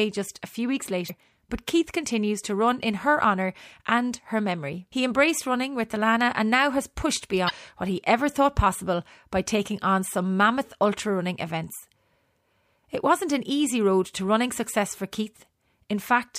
just a few weeks later but Keith continues to run in her honour and her memory. He embraced running with Alana and now has pushed beyond what he ever thought possible by taking on some mammoth ultra running events. It wasn't an easy road to running success for Keith. In fact,